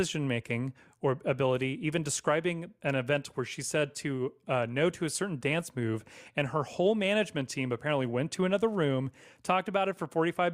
making or ability, even describing an event where she said to uh, no to a certain dance move. And her whole management team apparently went to another room, talked about it for 45